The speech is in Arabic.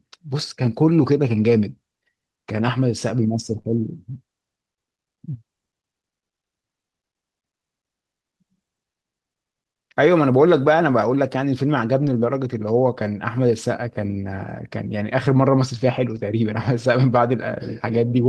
بص كان كله كده كان جامد كان احمد السقا بيمثل حلو ايوه ما انا بقول لك بقى انا بقول لك يعني الفيلم عجبني لدرجة اللي هو كان احمد السقا كان آه، كان يعني اخر مرة مثل فيها حلو تقريبا احمد السقا من بعد ال- الحاجات دي